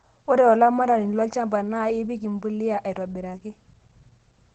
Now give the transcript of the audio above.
ore olaramatani lolchamba NAA ipik embuliya aitobiraki